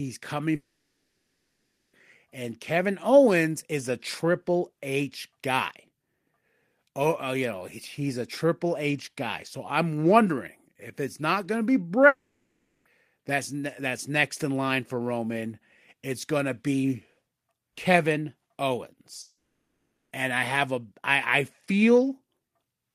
coming And Kevin Owens is a Triple H guy. Oh, oh you oh, know, he's a Triple H guy. So I'm wondering if it's not going to be Bray that's ne- that's next in line for Roman, it's going to be Kevin Owens. And I have a I I feel